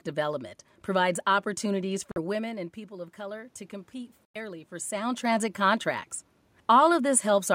development provides opportunities for women and people of color to compete fairly for sound transit contracts. All of this helps